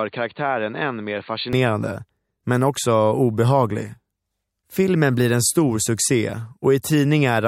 karaktären än mer fascinerande, men också obehaglig. Filmen blir en stor succé och i tidningar